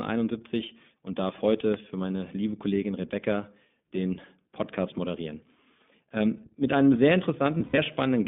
1871 und darf heute für meine liebe Kollegin Rebecca den Podcast moderieren. Ähm, mit einem sehr interessanten, sehr spannenden